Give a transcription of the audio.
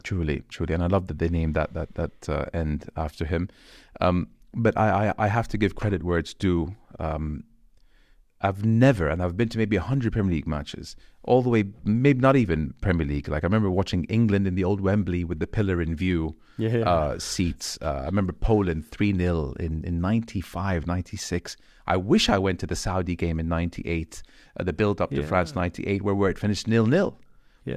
Truly, truly, and I love that they named that that that uh, end after him. Um, but I, I, I have to give credit where it's due. Um, I've never, and I've been to maybe hundred Premier League matches all the way, maybe not even Premier League. Like I remember watching England in the old Wembley with the pillar in view yeah, Uh, seats. Uh, I remember Poland 3 0 in, in 95, 96. I wish I went to the Saudi game in 98, uh, the build up to France 98, where, where it finished nil nil. Yeah.